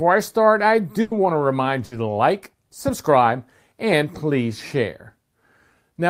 I start, I do want to remind you to like, subscribe, and please share. Now,